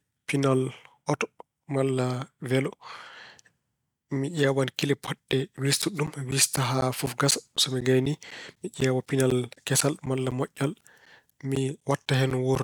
pinal oto malla welo, mi ƴeewan kile potɗe wiistude ɗum mi wiista haa fof gasa. So mi gaynii, mi ƴeewa pinal kesal malla moƴƴal mi waɗta hen no woorunoo